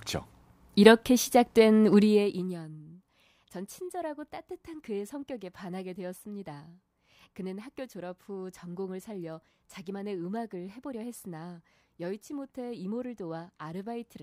먹죠. 이렇게 시작된 우리의 인연. 전 친절하고 따뜻한 그의 성격에 반하게 되었습니다. 그는 학교 졸업 후 전공을 살려 자기만의 음악을 해보려 했으나 여의치 못해 이모를 도와 아르바이트를